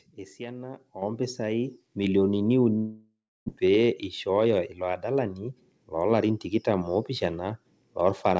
esiana ompisai milionini uni pe ishooyo ilo adalani loo larin tikitam opishana lorfaransa